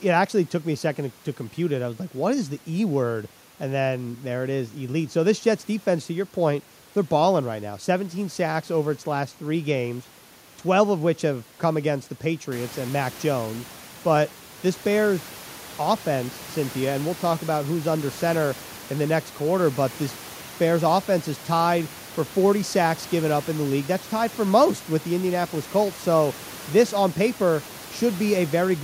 actually took me a second to compute it. I was like, what is the E word? And then there it is, elite. So this Jets defense, to your point, they're balling right now. 17 sacks over its last three games. 12 of which have come against the Patriots and Mac Jones. But this Bears offense, Cynthia, and we'll talk about who's under center in the next quarter, but this Bears offense is tied for 40 sacks given up in the league. That's tied for most with the Indianapolis Colts. So this on paper should be a very